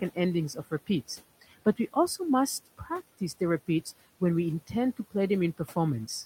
endings of repeats, but we also must practice the repeats when we intend to play them in performance.